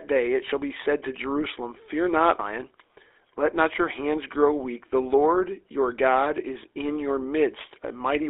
day it shall be said to Jerusalem, Fear not, Zion. Let not your hands grow weak. The Lord your God is in your midst, a mighty